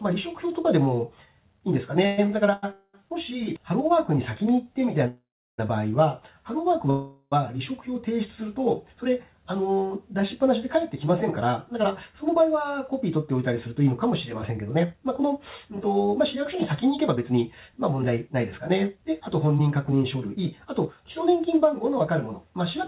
まあ、離職票とかでもいいんですかね。だから、もし、ハローワークに先に行ってみたいな場合は、ハローワークは離職票を提出すると、それ、あの、出しっぱなしで帰ってきませんから、だから、その場合はコピー取っておいたりするといいのかもしれませんけどね。まあ、この、うんと、まあ、市役所に先に行けば別に、まあ、問題ないですかね。で、あと本人確認書類、あと、基礎年金番号のわかるもの。まあ、調